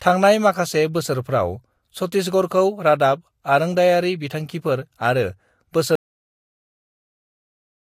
"थांनाय माखासे बोसोरफ्राव, छत्तीसगढ़खौ रादाब आरोंदायारि बिथांखिफोर आरो बोसोन